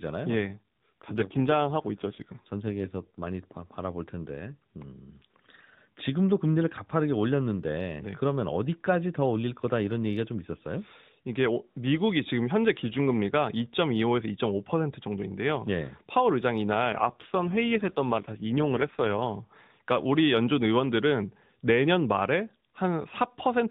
예. 다들 긴장하고 있죠 지금. 전 세계에서 많이 바, 라볼 텐데. 음. 지금도 금리를 가파르게 올렸는데 네. 그러면 어디까지 더 올릴 거다 이런 얘기가 좀 있었어요? 이게 미국이 지금 현재 기준금리가 2.25에서 2.5% 정도인데요. 네. 파월 의장이 날 앞선 회의에서 했던 말을 다시 인용을 했어요. 그러니까 우리 연준 의원들은 내년 말에 한 4%